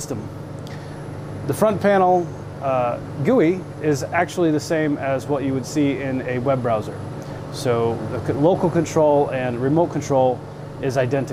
system. The front panel uh, GUI is actually the same as what you would see in a web browser. So the local control and remote control is identical.